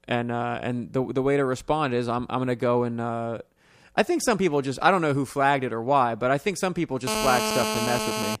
and uh, and the the way to respond is I'm I'm going to go and. Uh, I think some people just I don't know who flagged it or why, but I think some people just flag stuff to mess with me.